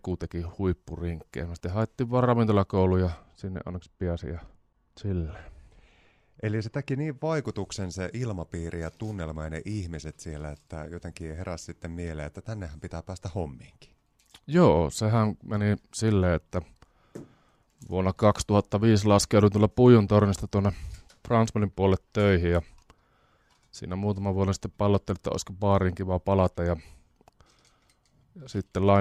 Peku teki huippurinkkejä. Sitten haettiin vaan ravintolakouluja sinne onneksi piasi ja chilleen. Eli se teki niin vaikutuksen se ilmapiiri ja tunnelma ja ne ihmiset siellä, että jotenkin heräsi sitten mieleen, että tännehän pitää päästä hommiinkin. Joo, sehän meni silleen, että vuonna 2005 laskeuduin tuolla Pujun tornista tuonne Fransmanin puolelle töihin ja siinä muutama vuoden sitten pallottelin, että olisiko baariin kiva palata ja, ja sitten